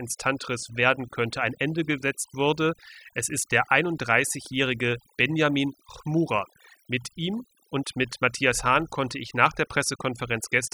ins Tantris werden könnte, ein Ende gesetzt wurde. Es ist der 31-jährige Benjamin Chmura. Mit ihm und mit Matthias Hahn konnte ich nach der Pressekonferenz gestern